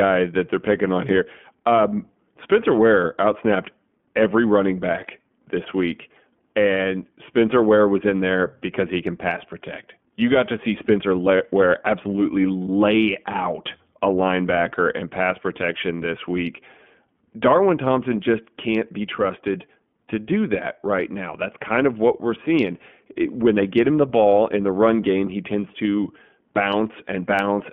guy that they're picking on here. Um, Spencer Ware outsnapped every running back this week, and Spencer Ware was in there because he can pass protect. You got to see Spencer Ware absolutely lay out a linebacker and pass protection this week. Darwin Thompson just can't be trusted to do that right now. That's kind of what we're seeing. It, when they get him the ball in the run game, he tends to bounce and bounce